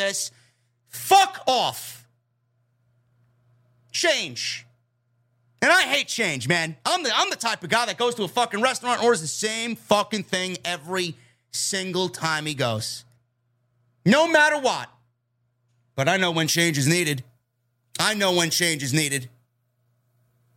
this. Fuck off. Change. And I hate change, man. I'm the I'm the type of guy that goes to a fucking restaurant and orders the same fucking thing every single time he goes. No matter what. But I know when change is needed. I know when change is needed.